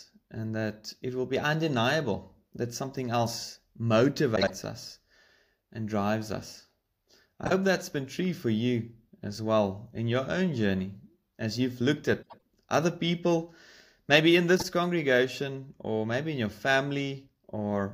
and that it will be undeniable that something else motivates us and drives us. I hope that's been true for you as well in your own journey as you've looked at other people maybe in this congregation or maybe in your family or